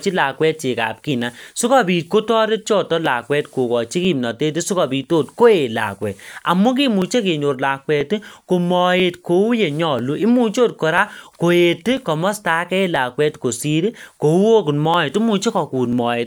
lakwet chegab kina sigopit kotaret choto lakwet kogochi kimnatet sigopit oot koet lakwet amu kimuche kenyor lakwet komoet kou yenyalu. Imuche ootkora koet komosta age en lakwet kosir. Kou ogot moet, imuche koet moet